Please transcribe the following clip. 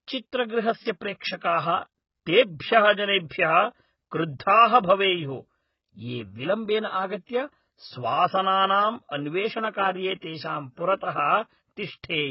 चलच्चित्रगृहस्य प्रेक्षकाः तेभ्यः जनेभ्यः क्रुद्धाः भवेयुः ये विलम्बेन आगत्य स्वासनानाम् अन्वेषणकार्ये तेषां पुरतः तिष्ठेयुः।